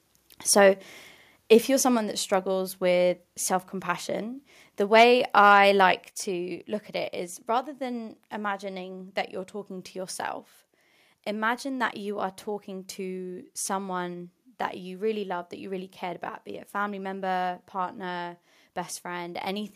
So, if you're someone that struggles with self compassion, the way I like to look at it is rather than imagining that you're talking to yourself, imagine that you are talking to someone that you really love, that you really cared about, be it family member, partner, best friend, anything